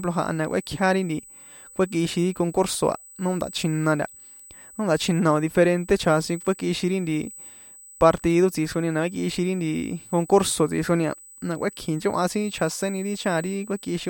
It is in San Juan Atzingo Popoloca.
janhan na kuĕkjia ri nti kuékꞌixin ri concurso a nó nda̱chjina ntaha nó nda̱chjina nta nó nda̱chi na o̱ diferente chjasin kuékꞌixin ri nti partido tsixroni na kuékꞌixin ri concurso tsixroni a na kuékjì nchóhña sin chjaséni ri chajan ri kuékíxin